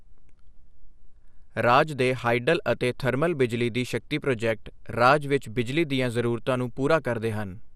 ਰਾਜ ਦੇ ਹਾਈਡਲ ਅਤੇ ਥਰਮਲ ਬਿਜਲੀ ਦੀ ਸ਼ਕਤੀ ਪ੍ਰੋਜੈਕਟ ਰਾਜ ਵਿੱਚ ਬਿਜਲੀ ਦੀਆਂ ਜ਼ਰੂਰਤਾਂ ਨੂੰ ਪੂਰਾ ਕਰਦੇ ਹਨ।